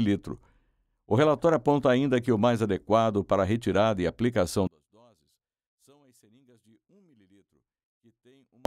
mililitro. O relatório aponta ainda que o mais adequado para a retirada e aplicação das doses são as seringas de 1 mililitro, que têm uma